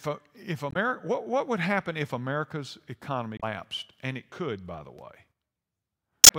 uh, if America, what, what would happen if America's economy collapsed? And it could, by the way. happen